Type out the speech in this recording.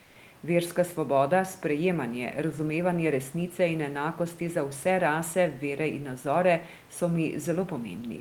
Verska svoboda, sprejemanje, razumevanje resnice in enakosti za vse rase, vere in nazore so mi zelo pomembni.